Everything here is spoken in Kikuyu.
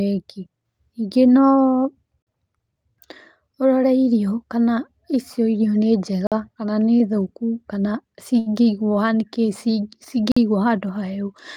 ĩngĩ, ningĩ noo ũrore irio kana icio irio nĩ njega kana nĩ thũku kana cingĩigwo haha nĩkĩĩ cingĩigwo handũ ha hehu